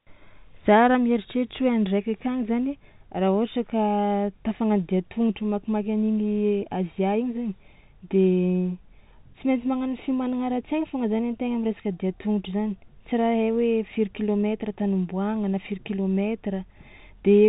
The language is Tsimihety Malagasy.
Za raha mieritreritry hoe andro raiky akagny zany raha ohatra ka tafagnano dian-tongotro hamakimaky an'igny Azia igny zany de tsy maintsy magnano fiomanagna ara-tsaigny foagna zany an-tegna am'resaka dian-tongotro zany, tsy raha hay hoe firy kilomètre tany homboagna na firy kilomètre de eo